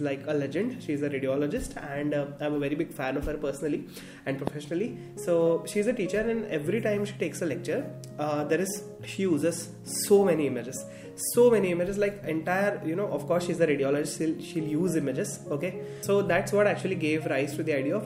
like a legend. She's a radiologist, and uh, I'm a very big fan of her personally and professionally. So she's a teacher, and every time she takes a lecture, uh, there is she uses so many images, so many images like entire you know. Of course, she's a radiologist. She'll, she'll use images. Okay, so so that's what actually gave rise to the idea of